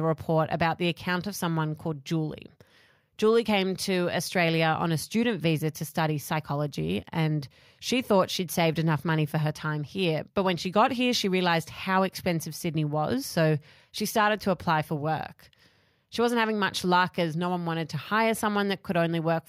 report about the account of someone called Julie. Julie came to Australia on a student visa to study psychology, and she thought she'd saved enough money for her time here. But when she got here, she realized how expensive Sydney was, so she started to apply for work. She wasn't having much luck as no one wanted to hire someone that could only work